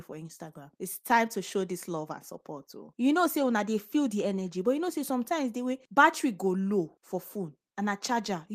for Instagram. It's time to show this love and support. Too. Oh. You know, say when they feel the energy, but you know, say sometimes the way battery go low for phone. And a charger,